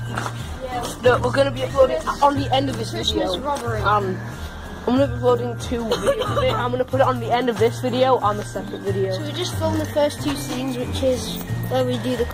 yeah, that we're going to be uploading on the end of this Christmas video. Robbery. Um, I'm going to be uploading two videos of it. I'm going to put it on the end of this video on the separate video. So we just filmed the first two scenes, which is where we do the